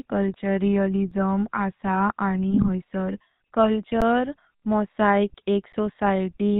मल्टीकल्चरलिझम असा आणि हायसार "कल्चरल मोझैक" एक सोसाएटी